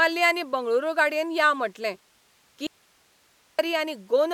मारली आनी बंगळुरू गाडयेन या म्हटलें. येरादारी आनी गोंदळ